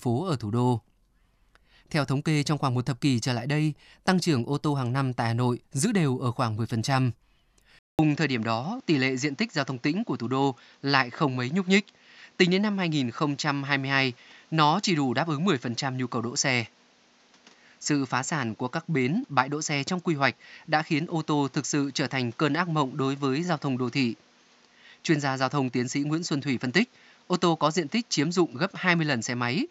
phố ở thủ đô. Theo thống kê trong khoảng một thập kỷ trở lại đây, tăng trưởng ô tô hàng năm tại Hà Nội giữ đều ở khoảng 10%. Cùng thời điểm đó, tỷ lệ diện tích giao thông tĩnh của thủ đô lại không mấy nhúc nhích. Tính đến năm 2022, nó chỉ đủ đáp ứng 10% nhu cầu đỗ xe. Sự phá sản của các bến, bãi đỗ xe trong quy hoạch đã khiến ô tô thực sự trở thành cơn ác mộng đối với giao thông đô thị. Chuyên gia giao thông tiến sĩ Nguyễn Xuân Thủy phân tích, Ô tô có diện tích chiếm dụng gấp 20 lần xe máy.